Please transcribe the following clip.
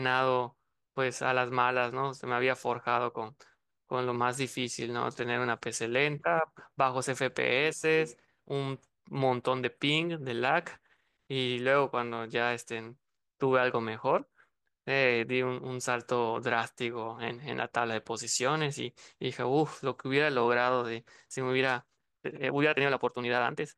entrenado, pues, a las malas, ¿no? Se me había forjado con, con lo más difícil, ¿no? Tener una PC lenta, bajos FPS, un montón de ping, de lag, y luego cuando ya, este, tuve algo mejor eh, di un, un salto drástico en, en la tabla de posiciones y, y dije, uff, lo que hubiera logrado de, si me hubiera, eh, eh, hubiera tenido la oportunidad antes,